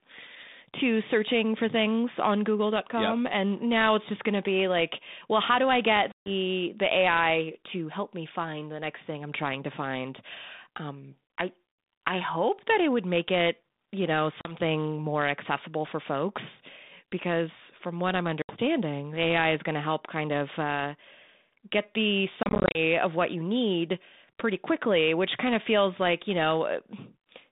to searching for things on google.com yep. and now it's just going to be like well how do i get the the ai to help me find the next thing i'm trying to find um i i hope that it would make it you know something more accessible for folks because from what i'm understanding the ai is going to help kind of uh, get the summary of what you need pretty quickly which kind of feels like you know